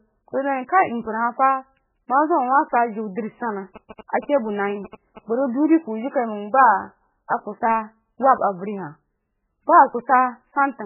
ku rig dəng wuh kah mpər hah fah ma zīu a kah sah jiw drí – swana a ke bu naí bəng rīg du di ku jirikaiməng ba ku sah wab avər hah ba ku sah san tag